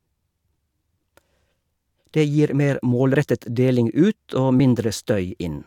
Det gir mer målrettet deling ut, og mindre støy inn.